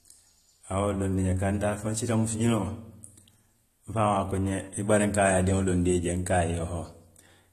a ye wo le loondi n ñe kabiriŋ n taata fo n siita musu ñiniŋo ma, n faamaa ko n ñe i bariŋ ko a ye a diŋo loondi i ye jee, n ko a ye iyoo,